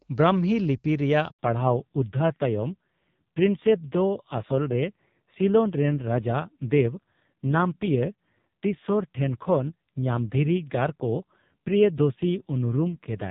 ᱵᱨᱟᱢᱦᱤ ᱞᱤᱯᱤ ᱨᱮᱭᱟᱜ ᱯᱟᱲᱦᱟᱣ ᱩᱫᱽᱫᱷᱟᱨ ᱛᱟᱭᱚᱢ, ᱯᱨᱤᱱᱥᱮᱯ ᱫᱚ ᱟᱥᱚᱞᱨᱮ ᱥᱤᱞᱚᱱ ᱨᱮᱱ ᱨᱟᱡᱟ ᱫᱮᱵᱽᱱᱟᱢᱯᱤᱭᱚ ᱛᱤᱥᱥᱚᱨ ᱴᱷᱮᱱ ᱠᱷᱚᱱ ᱧᱟᱢ ᱫᱷᱤᱨᱤ ᱜᱟᱨᱠᱚ 'ᱯᱨᱤᱭᱚᱫᱚᱥᱤ' ᱩᱱᱩᱨᱩᱢ ᱠᱮᱫᱟᱭ